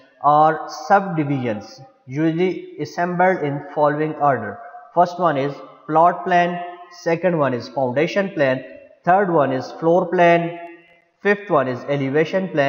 are subdivisions usually assembled in following order First one is plot plan, second one is foundation plan, third one is floor plan, fifth one is elevation plan